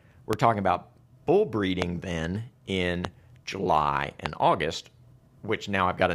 we're talking about bull breeding then in July and August, which now I've got a